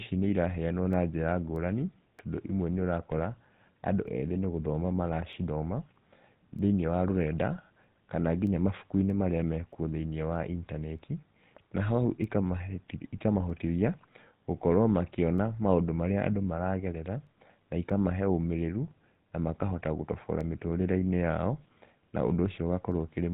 ici nĩ iraheanwo na njĩra ngũrani, tondũ imwe nĩ ũrakora andũ ethĩ nĩ gũthoma maracithoma, thĩinĩ wa rũrenda, kana nginya mabuku-inĩ marĩa mekwo thĩinĩ wa intaneti, na hau ĩkamahe ĩkamahotithia gũkorwo makĩona maũndũ marĩa andũ maragerera, na ikamahe ũmĩrĩru na makahota gũtobora mĩtũrĩreinĩ yao, na ũndũ ũcio ũgakorwo wĩ